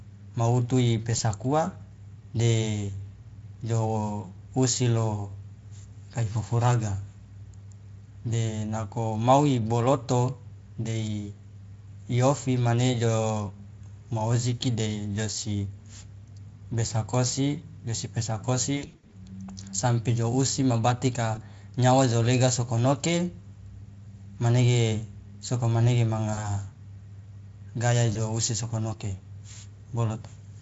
ma utu ipesakua de jo usi lo kai fufuraga de nako mau iboloto dei iofi mane jo ma ojiki de josi besakosi josi pesakosi sampe jo usi ma batika nyawa jo lega sokonoke manege sokomanege manga gaya jo usi sokonoke boloto.